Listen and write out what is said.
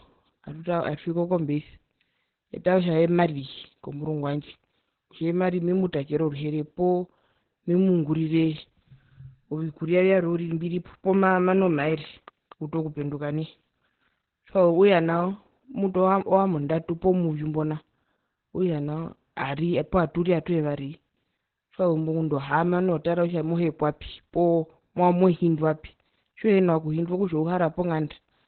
atwii kokombeisa etaa kutja eye mariye komurungu wandje kutja mari memutakere oruhere poo memungurire ovikuria vyarwe uriri mbiripo poo ma manu omaere okuta okupenduka nai okutja nao mutu ohambondatu poo muvyu mbo nao okutja nao ari poo aturi atuyevari tjazumbo ohaama noho otara kutja mohepwapi poo mohindwapi tjiuhina kuhindwa okutja ouhara ponganda.